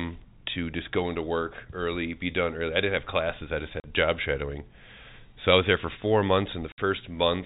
to just go into work early, be done early. I didn't have classes, I just had job shadowing. So I was there for four months, and the first month